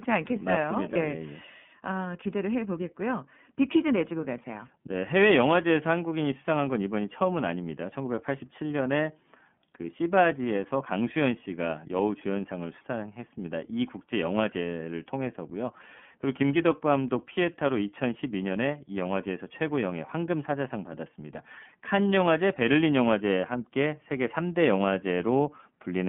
좋지 음, 않겠어요. 맞습니다. 예. 예, 예. 아, 기대를 해보겠고요. 비퀴즈 내주고 가세요. 네, 해외 영화제에서 한국인이 수상한 건 이번이 처음은 아닙니다. 1987년에 그 시바지에서 강수연 씨가 여우 주연상을 수상했습니다. 이 국제 영화제를 통해서고요. 그리고 김기덕 감독 피에타로 2012년에 이 영화제에서 최고영예 황금 사자상 받았습니다. 칸 영화제, 베를린 영화제 함께 세계 3대 영화제로 불리는